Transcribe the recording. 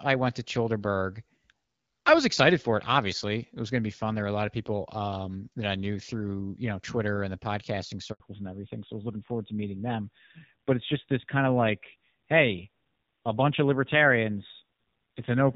I went to Chillderburg, I was excited for it. Obviously, it was going to be fun. There were a lot of people um, that I knew through you know Twitter and the podcasting circles and everything, so I was looking forward to meeting them. But it's just this kind of like, hey, a bunch of libertarians. It's an open